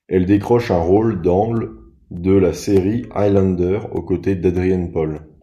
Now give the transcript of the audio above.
Elle décroche un rôle dans l' de la série Highlander, aux côtés d'Adrian Paul.